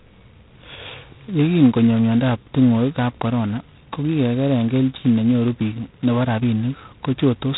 'Yekin konyo miondob tingoek ab corona, ko kigere kelchin nenyoru bik nebo rabinik kochotos,''kimwa